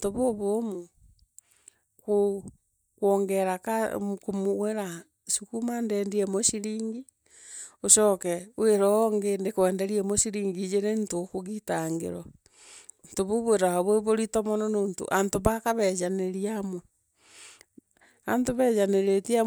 buubumu. Ku kwongera kumurira Sukuma imwe ndiendia ciringi ucoke wireoongi ndikwenderia imwe aringi injiri ontu ukigitangirwa untu bou withaira bwi bunto mono nontu baa kabeejidentiaamwe. Antu beejunirutie